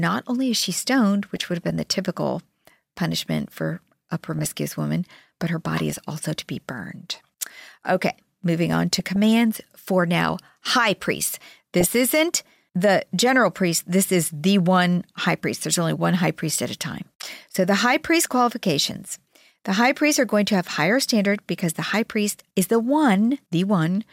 not only is she stoned, which would have been the typical punishment for a promiscuous woman, but her body is also to be burned. Okay, moving on to commands for now high priests. This isn't the general priest, this is the one high priest. There's only one high priest at a time. So the high priest qualifications. The high priests are going to have higher standard because the high priest is the one, the one